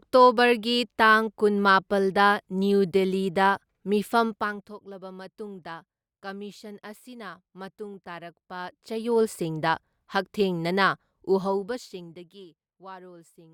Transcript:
ꯑꯣꯛꯇꯣꯕꯔꯒꯤ ꯇꯥꯡ ꯀꯨꯟꯃꯥꯄꯜꯗ ꯅ꯭ꯌꯨ ꯗꯤꯜꯂꯤꯗ ꯃꯤꯐꯝ ꯄꯥꯡꯊꯣꯛꯂꯕ ꯃꯇꯨꯡꯗ ꯀꯝꯃꯤꯁꯟ ꯑꯁꯤꯅ ꯃꯇꯨꯡ ꯇꯥꯔꯛꯄ ꯆꯌꯣꯜꯁꯤꯡꯗ ꯍꯛꯊꯦꯡꯅꯅ ꯎꯍꯧꯕꯁꯤꯡꯗꯒꯤ ꯋꯥꯔꯣꯜꯁꯤꯡ